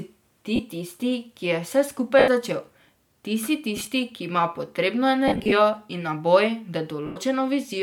ti tisti, ki je vse skupaj začel, ti si tisti, ki ima potrebno energijo in naboj, da določeno vizijo